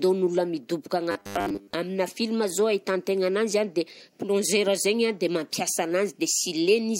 findaon'olona midoboka agnaty rano, aminà filma zao a ahitan-tegna ananzy a dia plongeur zaigny a dia mampiasa ananzy dia sy lena